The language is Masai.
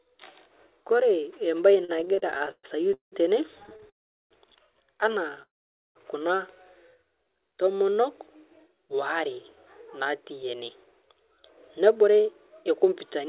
Kore ebaye nagira asayu tene ana kuna tomonok oare natii ene nebore komputani